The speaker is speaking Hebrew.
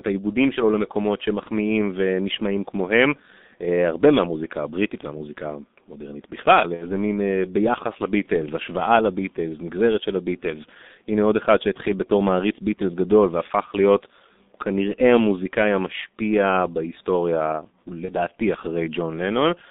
את העיבודים שלו למקומות שמחמיאים ונשמעים כמוהם. הרבה מהמוזיקה הבריטית והמוזיקה המודרנית בכלל, איזה מין ביחס לביטלס, השוואה לביטלס, נגזרת של הביטלס. הנה עוד אחד שהתחיל בתור מעריץ ביטלס גדול והפך להיות כנראה המוזיקאי המשפיע בהיסטוריה לדעתי אחרי ג'ון לנון.